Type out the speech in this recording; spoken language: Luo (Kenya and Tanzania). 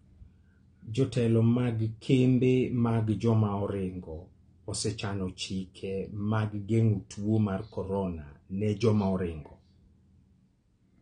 Jotelo mag kembe mag joma oringo osechano chike mag geng'o tuo mar korona ne joma oringo.